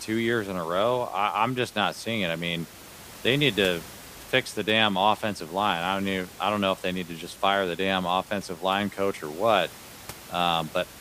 two years in a row? I, am just not seeing it. I mean, they need to fix the damn offensive line. I don't, need, I don't know if they need to just fire the damn offensive line coach or what um, but